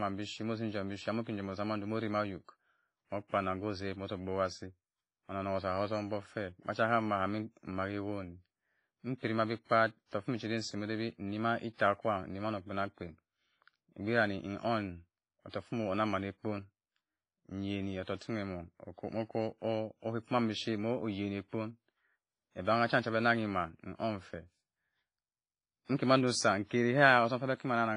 njom nsi beh ship moh otima ayok okpeneng otoh gbawabi onen onen otoh otombok feh fah cha ham mah abi may hewon odi ma bi kpat otok fimin chi odebi nyima etah kwam nyima oneng kpenang kpen ugberanim mm-on otok fuh muh anam meney ekpon nyini otok timu ogbe kuma mmi shrine moh oyen ekpong ebangha che che muh nne on feh nkimandu usa mma tomfoh kimma